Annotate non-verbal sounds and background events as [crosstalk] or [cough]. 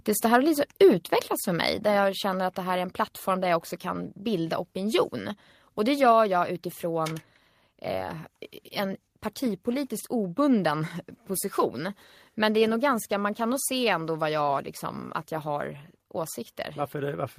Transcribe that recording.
det här har liksom utvecklats för mig där jag känner att det här är en plattform där jag också kan bilda opinion. Och det gör jag utifrån eh, en partipolitiskt obunden [laughs] position. Men det är nog ganska, man kan nog se ändå vad jag liksom, att jag har åsikter. Varför, varför